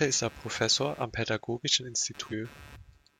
ist er Professor am Pädagogischen Institut Växjö.